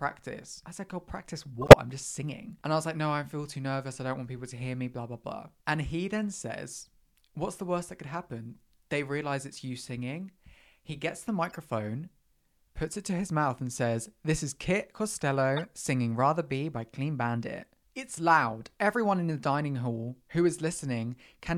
practice. I said, God, practice what? I'm just singing. And I was like, No, I feel too nervous. I don't want people to hear me, blah, blah, blah. And he then says, What's the worst that could happen? They realize it's you singing he gets the microphone, puts it to his mouth, and says, This is Kit Costello singing Rather Be by Clean Bandit. It's loud. Everyone in the dining hall who is listening can